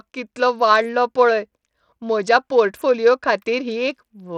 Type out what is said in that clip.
कितलो वाडलो पळय! म्हज्या पोर्टफोलिओ खातीर ही एक